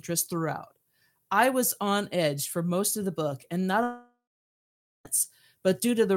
interest throughout. I was on edge for most of the book, and not suspense, but due to the